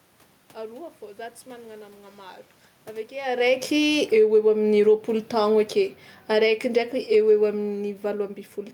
aroa fao za tsy managna namagna maro avy ake araiky eo ho eo amin'ny roapolo taogna ake, araiky ndraiky eo ho eo amin'ny valo amby folo